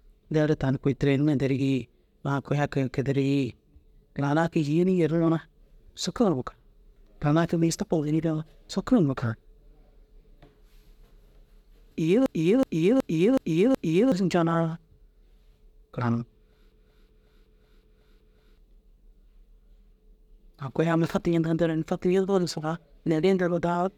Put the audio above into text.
dere tani kôi te ini ŋa derigi aaa kôi ai kee derigi lana kii yêni yeruŋoo na usoo kara numa karan tani koo bini tapkee wuri jîdda usoo kara numa karan yêe nuzu ncoo na karan au kôi amma i fatu ncentigaa nteru fatu ncentoo niroo na saga da karan nii da